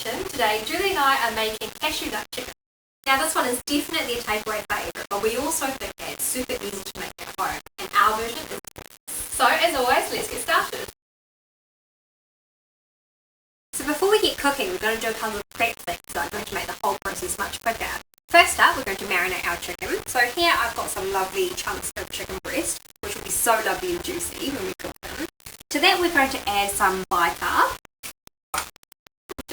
Kitchen. Today Julie and I are making cashew nut chicken. Now this one is definitely a takeaway favourite, but we also think that it's super easy to make at home, and our version is delicious. So as always, let's get started. So before we get cooking, we're going to do a couple of prep things that are going to make the whole process much quicker. First up, we're going to marinate our chicken. So here I've got some lovely chunks of chicken breast, which will be so lovely and juicy when we cook them. To that, we're going to add some bicarb